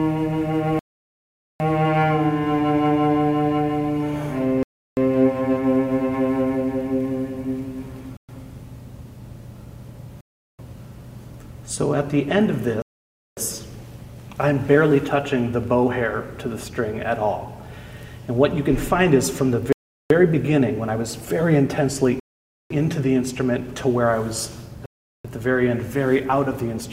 So at the end of this, I'm barely touching the bow hair to the string at all. And what you can find is from the very beginning, when I was very intensely into the instrument to where I was at the very end, very out of the instrument,